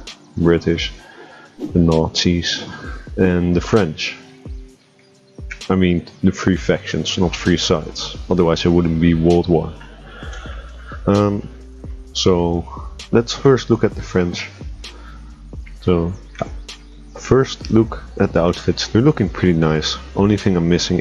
British, the Nazis and the French. I mean the three factions, not three sides. Otherwise it wouldn't be World War. Um, so let's first look at the French. So first look at the outfits, they're looking pretty nice. Only thing I'm missing